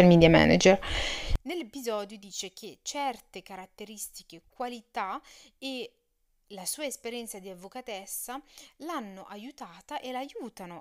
media manager. Nell'episodio dice che certe caratteristiche, qualità e la sua esperienza di avvocatessa l'hanno aiutata e l'aiutano